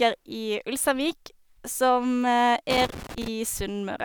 i Ulsteinvik, som er i Sunnmøre.